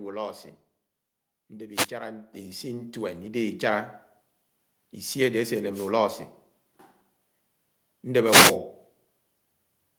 úloásii, ñdép isi ntuen idelé ichala, isi ade áseném né úloásii ñdép awo